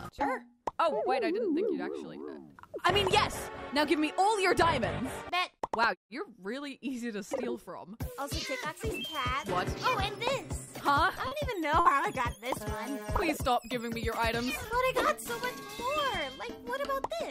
Sure. Oh, wait, I didn't think you'd actually... I mean, yes! Now give me all your diamonds! Bet. Wow, you're really easy to steal from. Also, take cat. What? Oh, and this! Huh? I don't even know how I got this one. Please stop giving me your items. But I got so much more. Like, what about